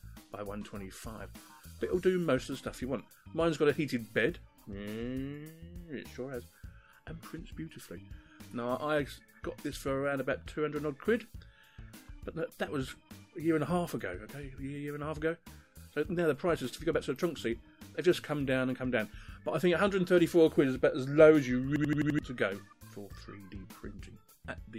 by 125. But it'll do most of the stuff you want. Mine's got a heated bed. Mm, it sure has. And prints beautifully. Now, I got this for around about 200 odd quid, but that was a year and a half ago, okay? A year and a half ago. So now the prices, if you go back to the Tronxy, they've just come down and come down. But I think 134 quid is about as low as you really to go for 3D printing at the